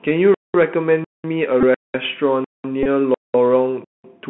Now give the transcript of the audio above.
can you recommend me a restaurant near Lorong